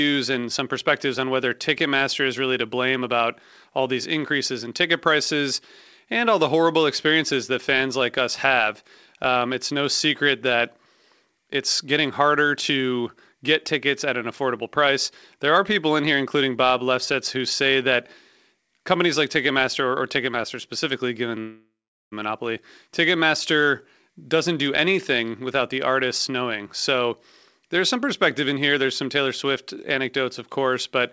and some perspectives on whether Ticketmaster is really to blame about all these increases in ticket prices and all the horrible experiences that fans like us have. Um, it's no secret that it's getting harder to get tickets at an affordable price. There are people in here, including Bob Lefsetz, who say that companies like Ticketmaster or, or Ticketmaster specifically, given monopoly, Ticketmaster doesn't do anything without the artists knowing. So there's some perspective in here. There's some Taylor Swift anecdotes, of course, but